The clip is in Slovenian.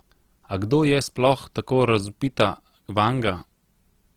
A kdo je sploh tako razvpita Vanga?